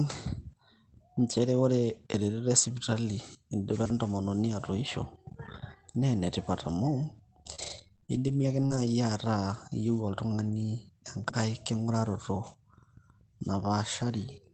nchere ore eretoto e sipitali idipa entomononi atoisho naa ene tipat amu idim ake naaji ataa iyieu oltung`ani enkae king`uraroto napaashari